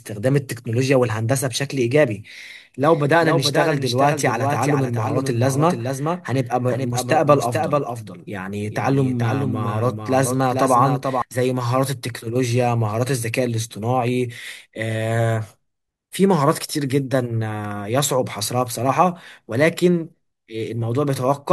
باستخدام التكنولوجيا والهندسة بشكل إيجابي لو بدأنا نشتغل دلوقتي على تعلم المهارات اللازمة هنبقى م- مستقبل أفضل يعني تعلم آه، مهارات لازمة طبعا زي مهارات التكنولوجيا مهارات الذكاء الاصطناعي آه، في مهارات كتير جدا آه، يصعب حصرها بصراحة ولكن آه، الموضوع بيتوقف